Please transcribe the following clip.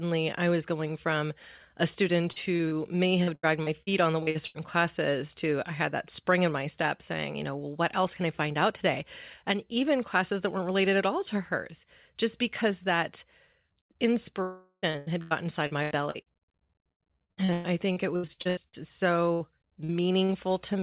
suddenly I was going from a student who may have dragged my feet on the way to certain classes to I had that spring in my step saying, you know, well, what else can I find out today? And even classes that weren't related at all to hers, just because that inspiration had got inside my belly. And I think it was just so meaningful to